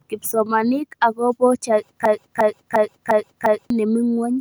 kipsomanink akobo nemi ngwony